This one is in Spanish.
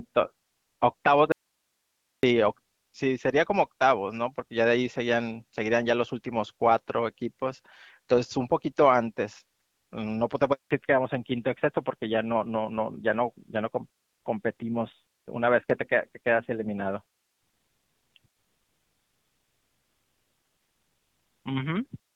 Ento- octavos de sí, oc- sí, sería como octavos, ¿no? Porque ya de ahí seguían, seguirían ya los últimos cuatro equipos, entonces un poquito antes. Mm, No te puedo decir que quedamos en quinto o sexto porque ya no, no, no, ya no, ya no com- competimos una vez que te que- que quedas eliminado. Ujú,